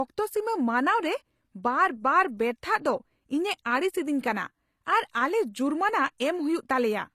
ᱚᱠᱛᱚ ᱥᱤᱢᱟᱹ ᱢᱟᱱᱟᱣ ᱨᱮ ᱵᱟᱨᱵᱟᱨ ᱵᱮᱨᱛᱷᱟᱜ ᱫᱚ ᱤᱧᱮ ᱟᱹᱲᱤᱥ ᱮᱫᱤᱧ ᱠᱟᱱᱟ ᱟᱨ ᱟᱞᱮ ᱡᱩᱨᱢᱟᱱᱟ ᱮᱢ ᱦᱩᱭᱩ ᱛᱟᱞᱮᱭᱟ ᱾